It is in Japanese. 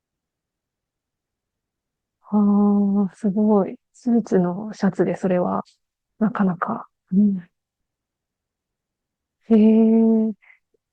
ああ、すごい。スーツのシャツでそれは、なかなか。うん。へえ、